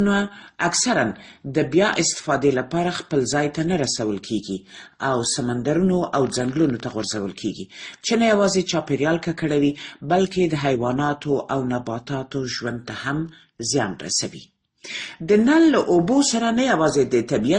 اکثراً د بیا استفادې لپاره خپل ځای ته نه رسول کیږي او سمندرونو او ځنګلونو ته غورځول کېږي، چې نه یوازې چاپېریال ککړوي بلکې د حیواناتو او نباتاتو ژوند ته هم زیان رسوي. د نل له اوبو سره، نه یوازې د طبیعت